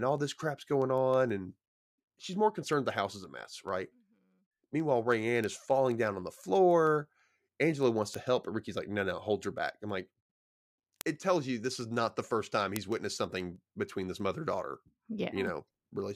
all this crap's going on. And she's more concerned the house is a mess, right? Mm-hmm. Meanwhile, Rayanne is falling down on the floor. Angela wants to help, but Ricky's like, no, no, hold your back. I'm like, it tells you this is not the first time he's witnessed something between this mother daughter, yeah. you know,